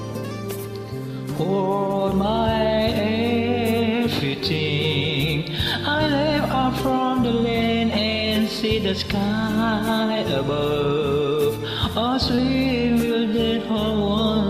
for my everything. I live up from the land and see the sky above. Oh, sweet will that whole one,